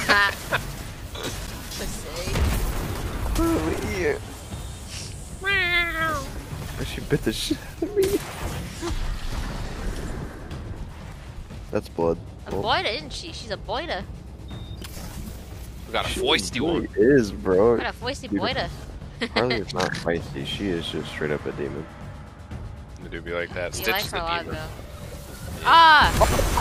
Pussy. Wow. She bit the shit out of me. That's blood. A oh. isn't she? She's a boida. We got a she foisty really one. She is, bro. We got a foisty Dude, boida. Harley is not feisty. She is just straight up a demon do be like that. Stitch the lot, Yeah. Ah!